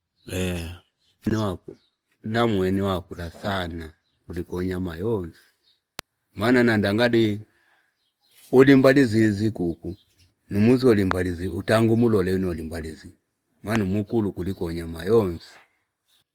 ee. Namuweni wakula sana kulikoni anyama yonsi maana nanda ngali uli mbali zizi kuku nu muzo ali mbali zii utange unulole wino ali mbali zii maana umukulu kuliko anyama yonsi.